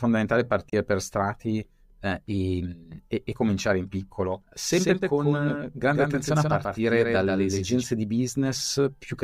fondamentale partire per strati eh, e, e, e, cominciare in piccolo, sempre con grande attenzione a partire dalle esigenze di business più che